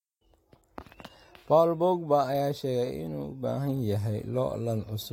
Paul Pogba ayaa sheegay inuu u baahan yahay loolan cusub